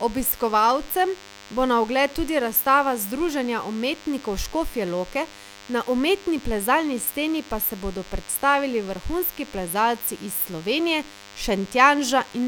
Obiskovalcem bo na ogled tudi razstava združenja umetnikov Škofje Loke, na umetni plezalni steni pa se bodo predstavili vrhunski plezalci iz Slovenije, Šentjanža in